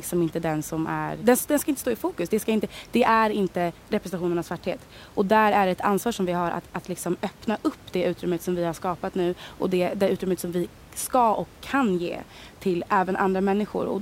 liksom inte den som är... Den, den ska inte stå i fokus. Det, ska inte, det är inte representationen av svarthet. Och där är det ett ansvar som vi har att, att liksom öppna upp det utrymmet som vi har skapat nu och det, det utrymmet som vi ska och kan ge till även andra människor. Och,